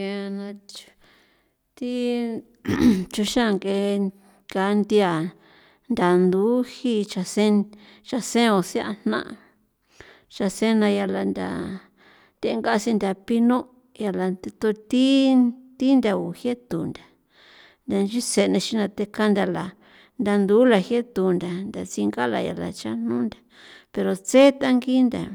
ge na chjon thi chuxan ng'e kanthia ntha nduji chan sen cha sen o sea jna' xan sea na xan lantha thenga sen ntha pino ya la thi tuthi thi ntha ujieto ntha ntha nchitse uxina teka ntha la nthan ndula jieto ntha nthatsinga la chajnu ntha pero tse tangi ntha